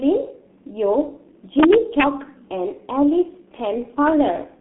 Yeo Jimmy Chok and Alice Pennefather